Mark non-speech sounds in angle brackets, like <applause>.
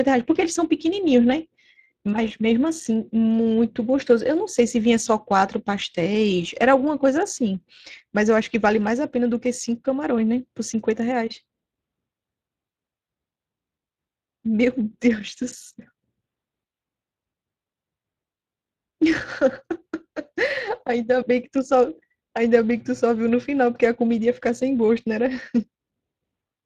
reais, porque eles são pequenininhos, né? Mas mesmo assim, muito gostoso. Eu não sei se vinha só quatro pastéis, era alguma coisa assim. Mas eu acho que vale mais a pena do que cinco camarões, né? Por 50 reais. Meu <laughs> Deus do céu. <laughs> Ainda bem que tu só, ainda bem que tu só viu no final, porque a comida ia ficar sem gosto, né? <laughs>